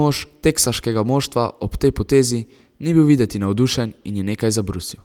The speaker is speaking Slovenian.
mož teksaškega moštva ob tej potezi ni bil videti navdušen in je nekaj zabrusil.